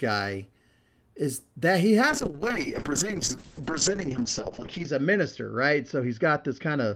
guy is that he has a way of presenting presenting himself like he's a minister, right? So he's got this kind of